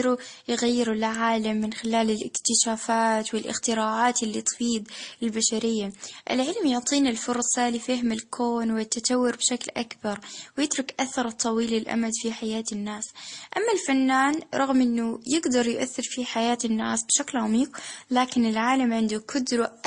البشرية ويخلي